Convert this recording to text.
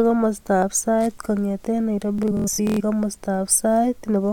komostab sait kongete nairobi kosiir komostab sait nebo